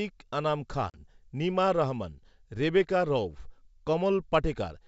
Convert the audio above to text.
Anam Khan, Nima Rahman, Rebeka Rauf, Kamal Patekar